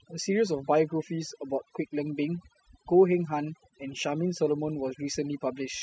A series of biographies about Kwek Leng Beng Goh Eng Han and Charmaine Solomon was recently published